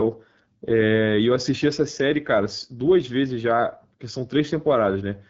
É, e eu assisti essa série, cara, s- duas vezes já, porque são três temporadas, né?